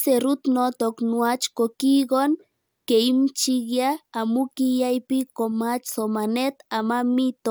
serut notok nuach ko kikon keimchikia amu kiyai pik komach somanet ama mito